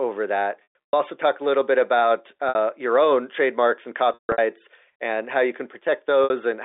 over that? We'll also talk a little bit about uh, your own trademarks and copyrights and how you can protect those and